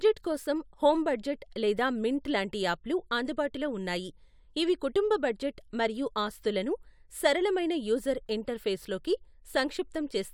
budget కోసం, home budget లేదా Mint లాంటి యాప్లు అందుబాటులో ఉన్నాయి, ఇవి కుటుంబ బడ్జెట్ మరియు ఆస్తులను సరళమైన యూజర్ ఇంటర్ ఫేస్లోకి సంక్షిప్తం